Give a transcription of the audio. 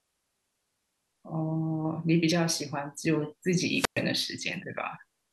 哦，你比较喜欢就自己的时间，对吧？